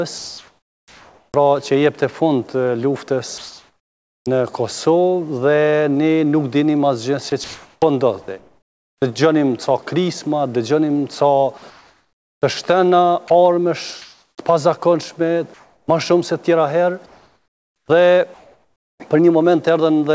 pra që jep të fund luftës në Kosovë dhe ne nuk dini mazgjën se që po ndodhëte. Dhe gjënim co krisma, dhe gjënim co të shtena, armësh, të pazakonshme, ma shumë se tjera herë, dhe për një moment të erdhen dhe